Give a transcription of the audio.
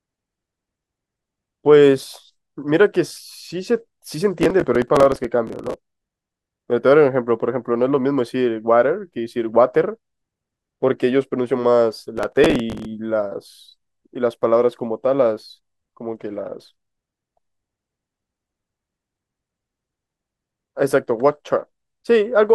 Pues mira que sí se, sí se entiende, pero hay palabras que cambian, ¿no? Mira, te voy a dar un ejemplo. Por ejemplo, no es lo mismo decir water que decir water, porque ellos pronuncian más la T y las, y las palabras como tal, las, como que las Exacto, Watcher. Sí, algo,